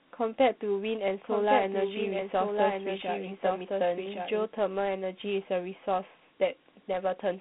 compared to wind and solar energy resources which are intermittent geothermal energy is a resource that never turns